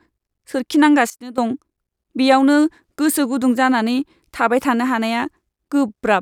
सोरखिनांगासिनो दं, बेयावनो गोसो गुदुं जानानै थाबाय थानो हानाया गोब्राब।